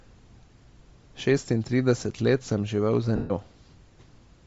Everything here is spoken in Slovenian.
Šestintrideset let sem živel z njo.